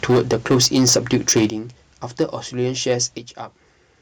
toward the close in subdued trading after Australian shares edged up